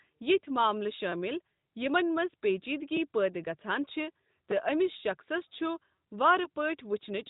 ہتھۍ معاملہٕ شٲمِل یِمن منٛز پیچیدگی پٲدٕ گژھان چھ تہٕ أمِس شخصس چھ وارٕ پٲٹھۍ وٕچھنٕچ